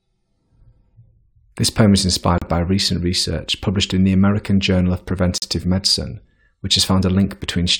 This poem is inspired by recent research published in the American Journal of Preventative Medicine, which has found a link between